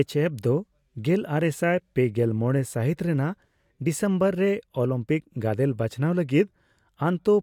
ᱮᱤᱪᱹᱮᱯᱷᱹ ᱫᱚ ᱜᱮᱞᱟᱨᱮᱥᱟᱭ ᱯᱮᱜᱮᱞ ᱢᱚᱲᱮ ᱥᱟᱦᱤᱛ ᱨᱮᱱᱟᱜ ᱰᱤᱥᱮᱢᱵᱚᱨ ᱨᱮ ᱚᱞᱤᱢᱯᱤᱠ ᱜᱟᱫᱮᱞ ᱵᱟᱪᱷᱱᱟᱣ ᱞᱟᱹᱜᱤᱫ ᱟᱱᱛᱚ